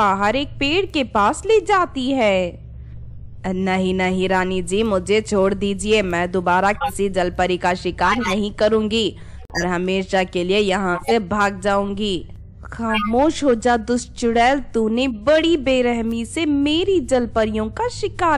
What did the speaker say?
बाहर एक पेड़ के पास ले जाती है नहीं नहीं रानी जी मुझे छोड़ दीजिए मैं दोबारा किसी जलपरी का शिकार नहीं करूंगी हमेशा के लिए यहाँ से भाग जाऊंगी खामोश हो जा दुष्ट चुड़ैल तूने बड़ी बेरहमी से मेरी जलपरियों का शिकार